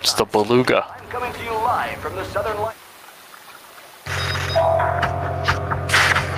It's the beluga.